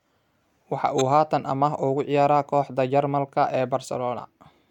Waxa uu haatan amaah ugu ciyaara kooxda Jarmalka ee Barcelona.